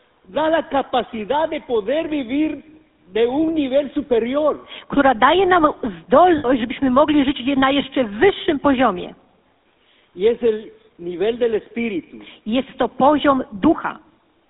da la capacidad de poder vivir de un nivel superior. która daje nam zdolność, żebyśmy mogli żyć na jeszcze wyższym poziomie. Y es el nivel del espíritu. Jest to poziom ducha.